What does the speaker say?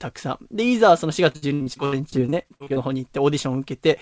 たくさん。で、いざ、その4月12日午前中ね、東京の方に行ってオーディションを受けて、